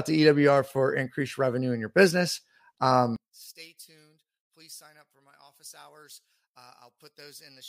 to EWR for increased revenue in your business. Um, stay tuned. Please sign up for my office hours. Uh, I'll put those in the